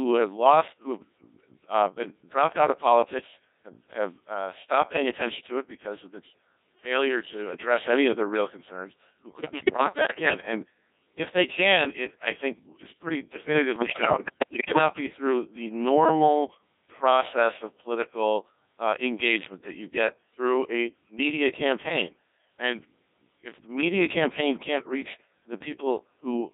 who have lost, who have uh, been dropped out of politics, have, have uh, stopped paying attention to it because of its failure to address any of their real concerns, who could be brought back in. And if they can, it, I think, is pretty definitively shown it cannot be through the normal process of political uh, engagement that you get through a media campaign. And if the media campaign can't reach the people who